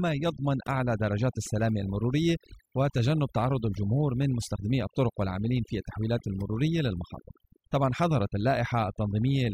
يضمن أعلى درجات السلامة المرورية وتجنب تعرض الجمهور من مستخدمي الطرق والعاملين في التحويلات المرورية للمخاطر طبعا حظرت اللائحة التنظيمية